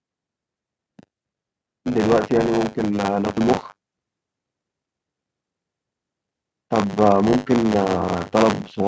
دلوقتي يعني ممكن آه، ناكل مخ طب آه، ممكن آه، طلب